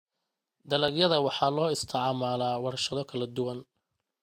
Dalagyada waxaa loo isticmaalaa warshado kala duwan.